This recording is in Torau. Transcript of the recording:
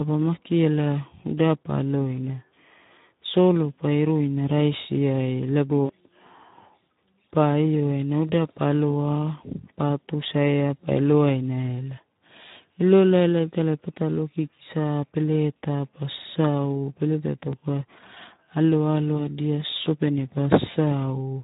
taupa makia ela uda pa aloina. Solo pa iruina raisiai lago pa io waina uda pa aloa, pa atusaia pa elowaina ela, elolai elai italai patalo kiki sa peleuta pa sasau, peleuta taupa alowadia, sosopene pa sasau.